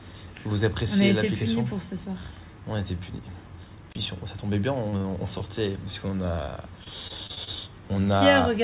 vous appréciez l'application. On a été punis pour ce soir. On a été punis. Puis ça tombait bien, on, sortait parce qu'on a. On a...